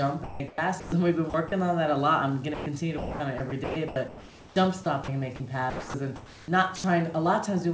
jump and make passes, and we've been working on that a lot. I'm going to continue to work on it every day, but jump stopping and making passes and not trying. A lot of times we